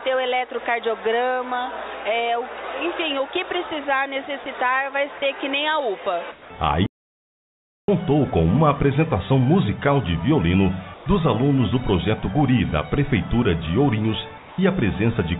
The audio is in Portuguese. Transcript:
ter o eletrocardiograma, é, o, enfim, o que precisar, necessitar, vai ter que nem a UPA. A contou com uma apresentação musical de violino dos alunos do projeto Guri da Prefeitura de Ourinhos e a presença de